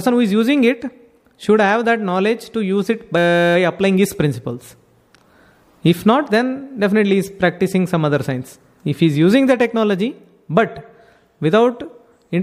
who is using it should have that knowledge to use it by applying his principles. If not, then definitely is practicing some other science. If he is using the technology, but without